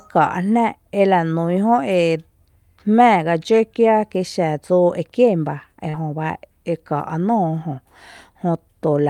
káa’ jnⱥ ela nún jö e jmⱥⱥ gá dxǿ kiaa kí xa dsóo e kien ba, ejöba ae káa’ nóoó jö jötu